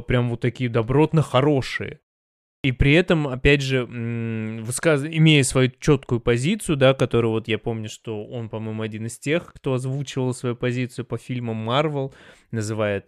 прям вот такие добротно хорошие. И при этом, опять же, высказ... имея свою четкую позицию, да, которую вот я помню, что он, по-моему, один из тех, кто озвучивал свою позицию по фильмам Marvel, называет